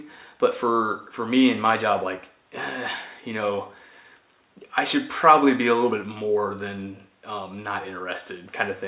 but for for me and my job like eh, you know I should probably be a little bit more than um, not interested kind of